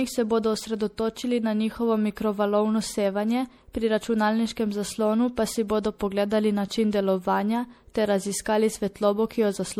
se bodo osredotočili na njihovo mikrovalovno sevanje, pri računalniškem zaslonu pa si bodo pogledali način delovanja ter raziskali svetlobo, ki jo